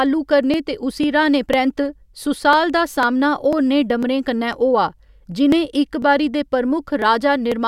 चालू करने ते उसी र्‌हाने परैंत्त, सुसाल दा सामना होरनें डमरें कन्नै होआ, जि'नें इक बारी दे प्रमुख राजा